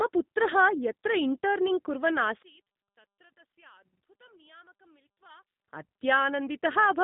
पुत्रः यत्र इण्टर्निङ्ग् कुर्वन् आसीत् तत्र तस्य अद्भुतं नियामकं मिलित्वा अत्यानन्दितः अभवत्।